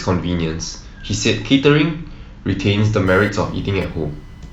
convenience she said catering retains the merits of eating at home